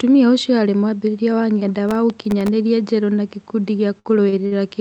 Mũtumia ũcio arĩ mwambĩrĩria wa ng'enda wa ũkinyanĩria njerũ na gĩkundi gĩa kũrũirĩra